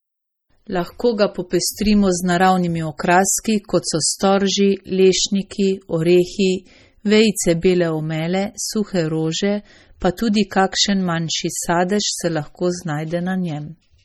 Lahko ga popestrimo z naravnimi okraski, kot so storži, lešniki, orehi, vejice bele omele, suhe rože, pa tudi kakšen manjši sadež se lahko znajde na njem.